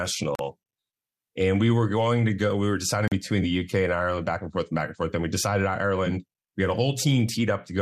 international? And we were going to go, we were deciding between the UK and Ireland back and forth and back and forth. Then we decided Ireland. We had a whole team teed up to go